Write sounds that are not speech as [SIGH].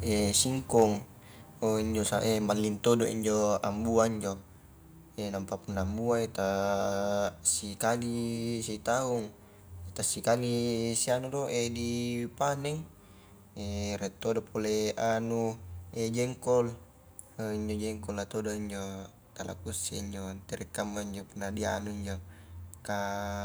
[HESITATION] singkong [HESITATION] injo sa [HESITATION] malling todo injo ambua injo, [HESITATION] nampa punna mbuai ta sikali sitaung, ta sikali sianu do [HESITATION] di panen [HESITATION] rie todo pole anu, [HESITATION] jengkol, [HESITATION] injo jengkol a todo injo, tala kusse injo tere kamma kama injo punna dianui injo